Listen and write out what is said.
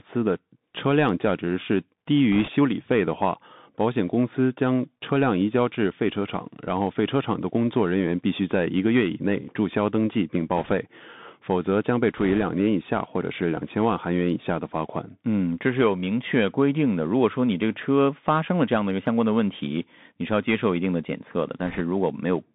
疵的。车辆价值是低于修理费的话，保险公司将车辆移交至废车厂，然后废车厂的工作人员必须在一个月以内注销登记并报废。否则将被处以两年以下或者是两千万韩元以下的罚款。嗯，这是有明确规定的。如果说你这个车发生了这样的一个相关的问题，你是要接受一定的检测的。但是如果没有